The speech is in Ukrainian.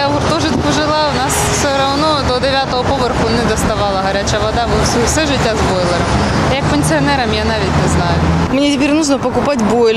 Я в гуртожитку жила, у нас все одно до 9-го поверху не доставала гаряча вода, бо все життя з бойлером. Як пенсіонерам я навіть не знаю. Мені тепер потрібно купувати бойлер.